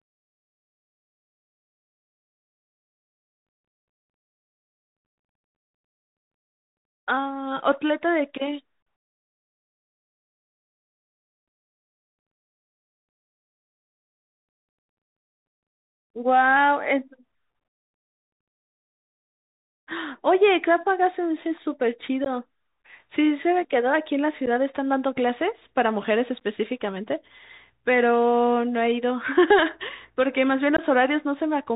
Ah, ¿atleta de qué? Wow. Oye, Krav se ese es súper chido. Sí, se me quedó aquí en la ciudad, están dando clases para mujeres específicamente. pero no he ido, porque más bien los horarios no se me